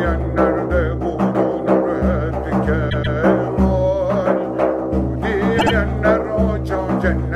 diyenler de bulunur hep kemal Bu diyenler hoca cennet